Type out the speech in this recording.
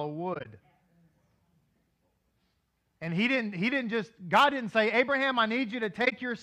of wood. And he didn't, he didn't just, God didn't say, Abraham, I need you to take your